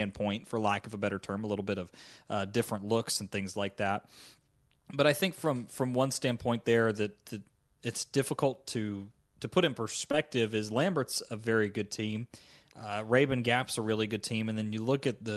standpoint, for lack of a better term, a little bit of uh, different looks and things like that. But I think from from one standpoint there that, that it's difficult to to put in perspective is Lambert's a very good team. Uh, Rabun Gap's a really good team, and then you look at the